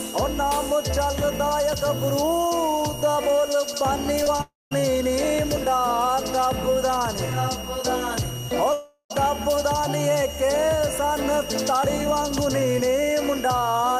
ਉਹ ਨਾਮ ਚੱਲਦਾ ਏ ਗਬਰੂ ਦਾ ਬੋਲ ਬਾਨੀ ਵਾਂਗੂ ਨੀ ਨੀ ਮੁੰਡਾ ਦੱਬਦਾ ਨੀ ਉਹ ਦੱਬਦਾ ਨੀ ਏ ਕੇ ਸਨ ਤਾੜੀ ਵਾਂਗੂ ਨੀ ਨੀ ਮੁੰਡਾ